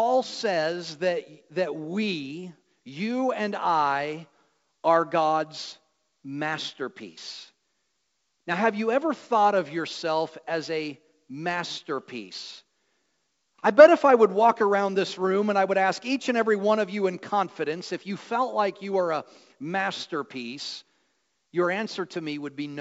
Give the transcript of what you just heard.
Paul says that, that we, you and I, are God's masterpiece. Now, have you ever thought of yourself as a masterpiece? I bet if I would walk around this room and I would ask each and every one of you in confidence if you felt like you are a masterpiece, your answer to me would be